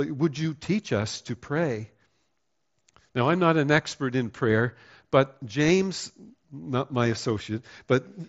would you teach us to pray? Now, I'm not an expert in prayer, but James, not my associate, but